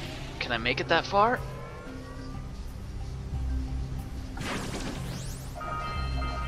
Can I make it that far?